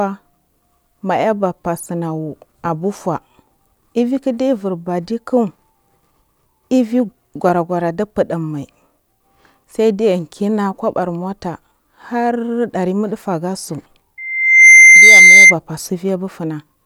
ma’aba fatsina abufuw ivik diibu badik ivir gora gora du phudumai sai diya kna kobur motar har darimidufu agatsu diya maiba futsugiya bufuma